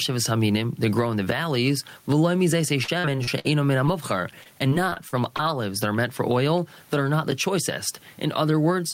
Shivas Haminim that grow in the valleys, Volemi Zese Shemen She'enom and not from olives that are meant for oil that are not the choicest. In other words,